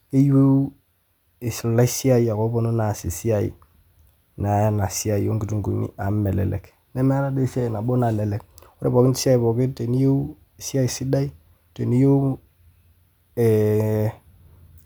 neyeu eisul laisiayak ooponu aas esiai, naa ena siaai oo nkitunguuni amu melelek namara dei esiai nabo nalelek, ore pookin siai teniyeu esiai esidai, teniyeu